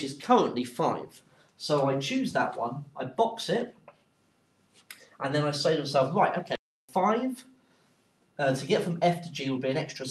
is currently 5. So I choose that one, I box it, and then I say to myself, right, okay, 5 uh, to get from F to G would be an extra